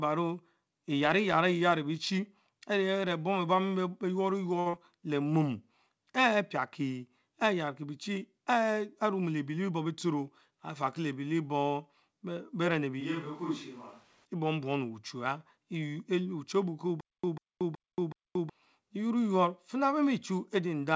ebaro Mariyar erie Maro brechie ehke are bom ebani beh quan yuor le mom ehn praki ehh yarki biechie erumilebie lee-boh bitchoro afarki le bie le boh beren abiryeh aben elkur chi erruan, ebnog bung le uchuya uchu obn ku eyuorne ynor fina bey mie chu eden- ehh-dang